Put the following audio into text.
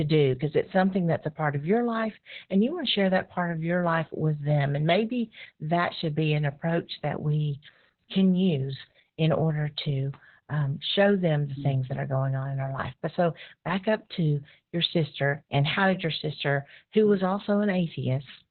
do because it's something that's a part of your life and you want to share that part of your life with them. And maybe that should be an approach that we can use in order to um, show them the things that are going on in our life. But so back up to your sister and how did your sister, who was also an atheist,